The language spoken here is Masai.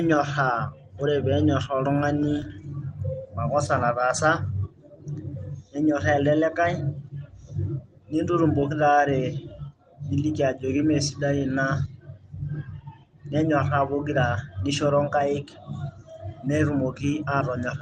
nenyorraa ore pee enyorraaa oltung'ani makosa nataasa nenyerraa elde likai nintutum oikiraare niliki ajoki meesidai ina, nenyorraa pokira nishoro inkaik netumoki aatonyorrata